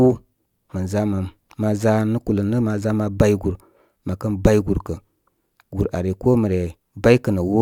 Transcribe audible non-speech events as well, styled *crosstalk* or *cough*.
ú mən ʒa mən, ma ʒa kùlə nə̀ ma ʒa ma bay gùr, *unintelligible* ari ko mə re bay kə nə̀ wo’